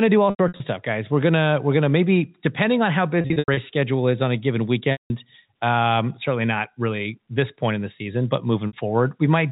gonna do all sorts of stuff, guys. We're gonna we're gonna maybe depending on how busy the race schedule is on a given weekend. Um, certainly not really this point in the season, but moving forward, we might